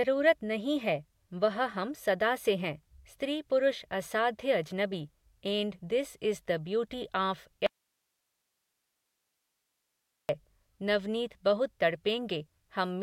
ज़रूरत नहीं है, वह हम सदा से हैं, स्त्रीपुरुष असाध्य अजनबी, and this is the beauty of है, नवनीत बहुत तड़पेंगे हम